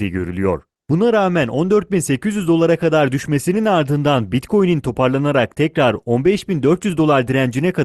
görülüyor. Buna rağmen 14.800 dolara kadar düşmesinin ardından Bitcoin'in toparlanarak tekrar 15.400 dolar direncine kadar